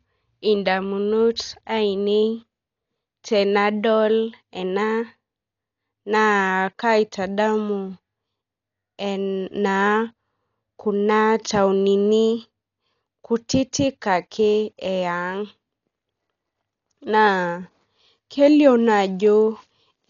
ndamunot ainei tanadol ena na kaitadamu na kuna tauni kutitik ake eyaang na kelio naa ajo